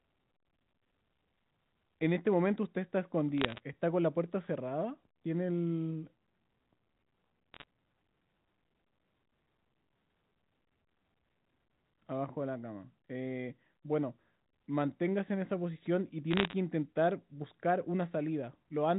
En este momento usted está escondida, está con la puerta cerrada, tiene el, Abajo de la cama. Eh, bueno, manténgase en esa posición y tiene que intentar buscar una salida lo